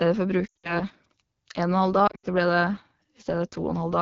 stedet for å bruke en og halv dag så ble det i stedet to og en halv